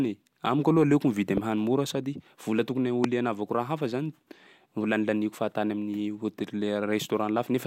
zany e. Amiko aloha aleoko mividy am'hany mora sady vola tokony ho li- anavako raha hafa zany no lanilaniako fahatany amin'ny hôtel lai- restaurant lafo nefa